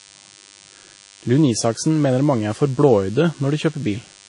Lund-Isaksen mener mange er for blåøyde når de kjøper bil.